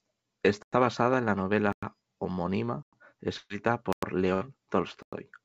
Está basada en la novela homónima escrita por León Tolstói.